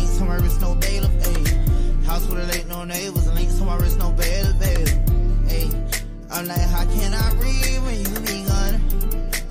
ain't to my wrist, no bailiff, ayy. House with a late, no neighbors, and ain't to my wrist, no bailiff, ayy. I'm like, how can I breathe when you be gone?